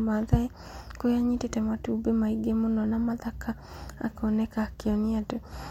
maathai, kũrĩa anyitĩte matumbĩ maingĩ mũno na mathaka, akoneka akĩonia andũ.